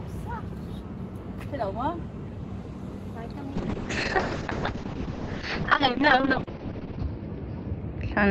sao thế đâu quá? ăn ngày nào ông đâu ăn